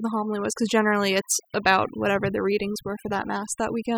the homily was, because generally it's about whatever the readings were for that mass that weekend.